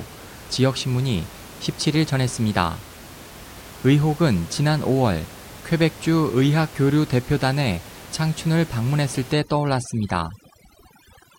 지역신문이 17일 전했습니다. 의혹은 지난 5월 퀘벡주 의학 교류 대표단에 창춘을 방문했을 때 떠올랐습니다.